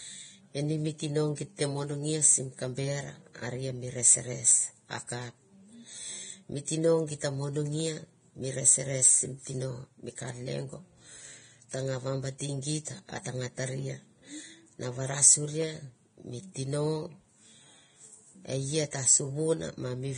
eni mi tino git te monongei mi resres sim tino mi ka lengo ta nga vanibate gita a ta nga takria na varasuria mi tino e ia ta suvun ma mi